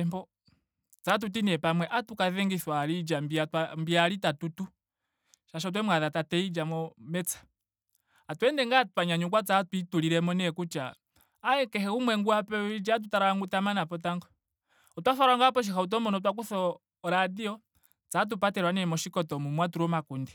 mpo. Tse otatuti nee pamwe otatu ka dhengithwa owa iilya mbiya twa- mbiya kwali ta tutu. Molwaashoka otwemu adha ta teya iilya mo- mepya. Tatu ende ngaa twa nyanyukwa tse otatu itululemo nee kutya aaye kehe gumwe ngu a pewa iilya otatu tala ashike ngu ta manapo tango. Otwa falwa ngaa poshihauto mpoka twa kutha o- oradio tse otatu patelwa nee moshikoto mo mwa tulwa omakunde.